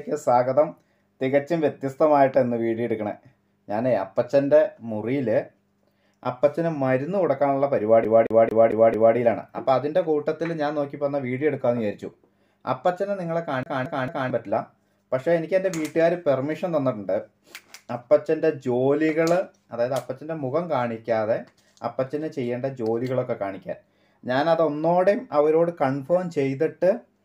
സ്വാഗതം തികച്ചും വ്യത്യസ്തമായിട്ട് ഇന്ന് വീഡിയോ എടുക്കണേ ഞാൻ അപ്പച്ചൻ്റെ മുറിയിൽ അപ്പച്ചന് മരുന്ന് കൊടുക്കാനുള്ള പരിപാടിയിലാണ് അപ്പോൾ അതിൻ്റെ കൂട്ടത്തിൽ ഞാൻ നോക്കി പോകുന്ന വീഡിയോ എടുക്കാമെന്ന് വിചാരിച്ചു അപ്പച്ചനെ നിങ്ങളെ കാണിക്കാൻ പറ്റില്ല പക്ഷേ എനിക്ക് എൻ്റെ വീട്ടുകാർ പെർമിഷൻ തന്നിട്ടുണ്ട് അപ്പച്ചൻ്റെ ജോലികൾ അതായത് അപ്പച്ചൻ്റെ മുഖം കാണിക്കാതെ അപ്പച്ചന് ചെയ്യേണ്ട ജോലികളൊക്കെ കാണിക്കാൻ ഞാനതൊന്നോടെയും അവരോട് കൺഫേം ചെയ്തിട്ട്